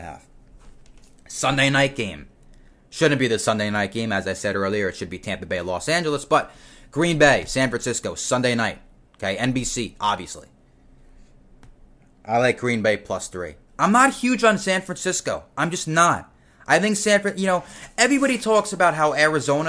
a half. Sunday night game shouldn't be the Sunday night game, as I said earlier. It should be Tampa Bay, Los Angeles, but Green Bay, San Francisco, Sunday night. Okay, NBC, obviously. I like Green Bay plus three. I'm not huge on San Francisco. I'm just not. I think San Fran, you know, everybody talks about how Arizona